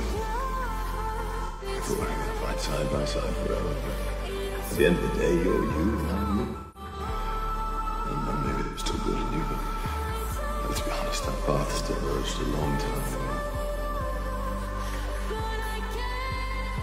you. I thought we were going to fight side by side forever. But at the end of the day, you're you and I'm me. And well, maybe still good in you, but let's be honest, that path still urged a long time ago.